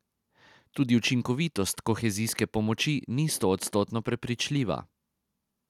Tudi učinkovitost kohezijske pomoči ni stoodstotno prepričljiva.